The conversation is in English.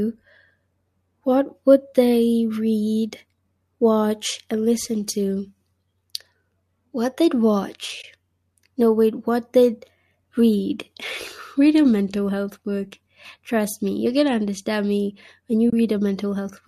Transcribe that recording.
what would they read watch, and listen to. What they'd watch. No, wait, what they'd read. read a mental health book. Trust me, you're gonna understand me when you read a mental health